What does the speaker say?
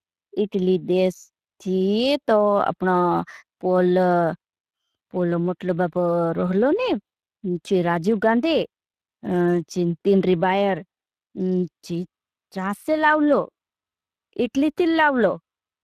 इटली देश थी तो अपना पौल पौल मुटल बाप। रोहलो ने ची राजुगांदे ची तिन रिबायर ची चासे लावलो। इटली ती लावलो